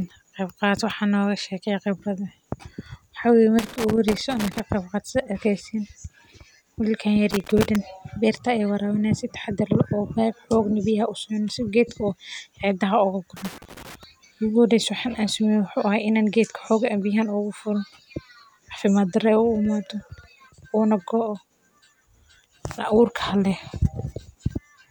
qabato, wax nooga sheeg khibrada, maxaa weye marki igu horesee o an ka qeyb qarto sitha aad arkeysiin wilkan yar iyo gewedan bertaa ayey warawini hayan si taxadar leh o beeb si xognah biyahana usoconin, si o xididaha oga gurmin, marki igu horeyse waxan an sameyee wuxuu ahay ina geedka xogaa ahanbiyaha aad ogu furo, cafiimaad dara u imato, una goo, aburka hale.